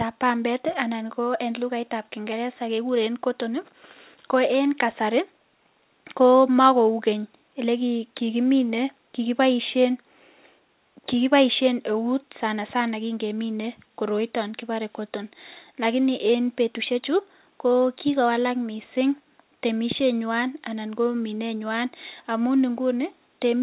ab bambet anan ko en lugait ab kingeresa kekuren cotton Koen kasari komakou Keny elekikimine AK kebaishen eut sanasana kingemine koroiton kibare cotton lakini en betushek Chu ko kikowalak mising temishenywan anan ko minenywan amun inguni ko temik